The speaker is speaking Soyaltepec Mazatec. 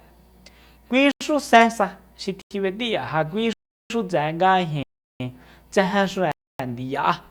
kuixu sensa xi tjib'etí ndiya ja kuixu tse'e nga ijin tsejenxure ndiya'e-